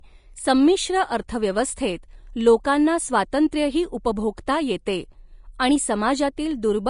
संमिश्र अर्थव्यवस्थेत लोकांना स्वातंत्र्यही उपभोगता येते आणि समाजातील दुर्बल